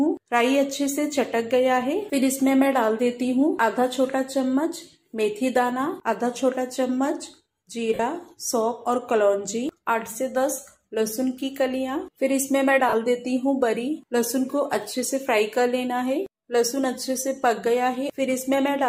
हूँ राई अच्छे से चटक गया है फिर इसमें मैं डाल देती हूँ आधा छोटा चम्मच मेथी दाना आधा छोटा चम्मच जीरा सौंप और कलौजी आठ से दस लहसुन की कलियां फिर इसमें मैं डाल देती हूँ बरी लहसुन को अच्छे से फ्राई कर लेना है लहसुन अच्छे से पक गया है फिर इसमें मैं